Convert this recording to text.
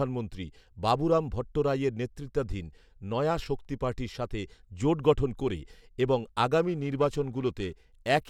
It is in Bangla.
প্রধানমন্ত্রী বাবুরাম ভট্টরাঈয়ের নেতৃত্বাধীন নয়া শক্তি পার্টির সাথে জোট গঠন করে এবং আগামী নির্বাচনগুলোতে একই